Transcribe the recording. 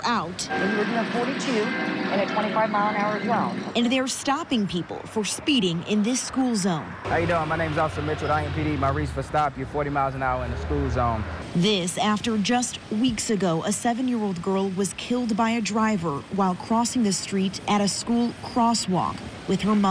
out. We're 42 and 25 mile an hour as well. And they're stopping people for speeding in this school zone. How you doing? My name's Officer Mitchell with IMPD. My reason for stop, you're 40 miles an hour in the school zone. This after just weeks ago, a seven-year-old girl was killed by a driver while crossing the street at a school crosswalk with her